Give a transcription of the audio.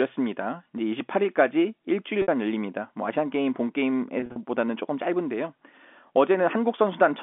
올렸습니다. 이제 28일까지 일주일간 열립니다. 뭐 아시안 게임 본 게임에서보다는 조금 짧은데요. 어제는 한국 선수단 첫